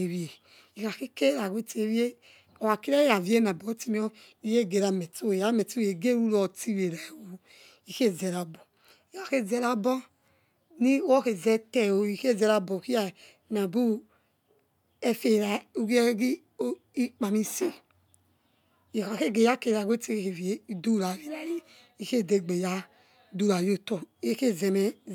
ewie ikhakeke nerawe ste ewte okha kira erewie nabo bimeo ikhege ra mesnowo ikharametso wo eruroti enea ikhezeraobo ikheze rabo khi nabu efera ugie efe ikpamise iyor ekhakege rakera ste khewie idurawerare ikhedegbe re dura goto ekhe zemeze